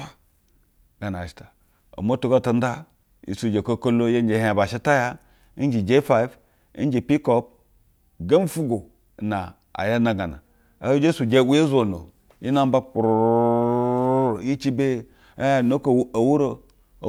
gana yaa sheta. Ometa go ata nda hi okokolo hi hiej aba she itaya. Njɛ j five, nje pickup gembi ufwugwo na ahi zhe nda gana. Ehi zhe suje wewe hio zono hi mba kwurrrrrwi hi ci beye. E hiej na ko owuro